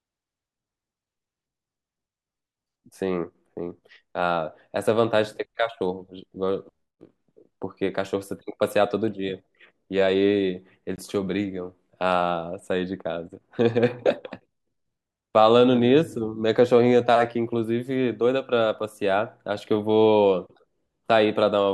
Sim, sim. Ah, essa vantagem de ter cachorro, porque cachorro você tem que passear todo dia. E aí eles te obrigam a sair de casa. Falando nisso, minha cachorrinha tá aqui, inclusive, doida pra passear. Acho que eu vou sair pra dar uma